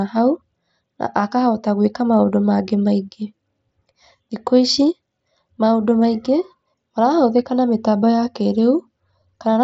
hau na akahota gũĩka maũndũ mangĩ maingĩ. Thikũ ici, maũndũ maingĩ marahũthĩka na mĩtambo ya kĩriu tarora